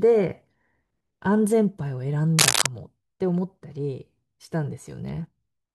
で安全牌を選んだかもって思ったりしたんですよね。